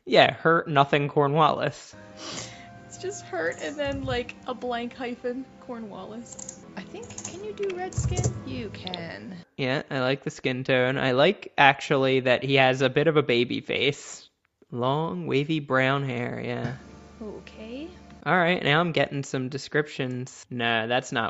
Yeah, Hurt nothing Cornwallis. it's just Hurt and then like a blank hyphen Cornwallis. I think, can you do red skin? You can. Yeah, I like the skin tone. I like actually that he has a bit of a baby face. Long, wavy brown hair, yeah. Okay. All right, now I'm getting some descriptions. Nah, that's not